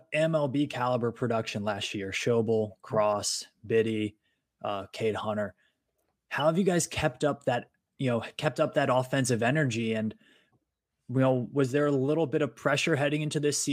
MLB caliber production last year: Schobel, Cross, Biddy, uh, Cade Hunter. How have you guys kept up that you know kept up that offensive energy and? you know, was there a little bit of pressure heading into this